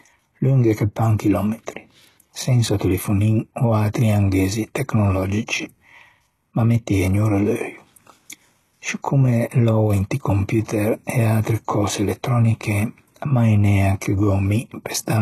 longhe che pan chillòmetri, sensa telefonin ò atri angæzi tecnològici ma me tëgno o releuio. Scicomme lou inti computer e atre cöse elettròniche a mainea che gh'ò mi pe stâ